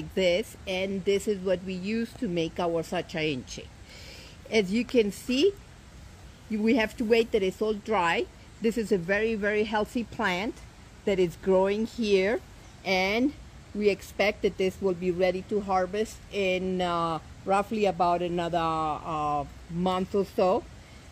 this and this is what we use to make our inchi. As you can see, we have to wait that it's all dry. This is a very, very healthy plant that is growing here and we expect that this will be ready to harvest in uh, roughly about another uh, month or so.